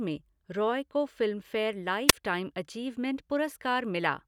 में, रॉय को Filmfare lifetime achievement पुरस्कार मिला।